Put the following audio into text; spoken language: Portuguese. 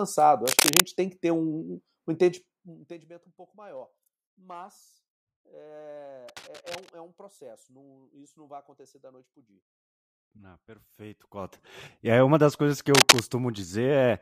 alcançado. Acho que a gente tem que ter um, um, entendi, um entendimento um pouco maior. Mas é, é, é, um, é um, processo, não, isso não vai acontecer da noite para o dia. Ah, perfeito, Cota. E aí uma das coisas que eu costumo dizer é